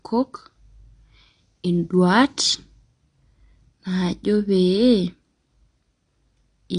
arikok iduat naajo pee,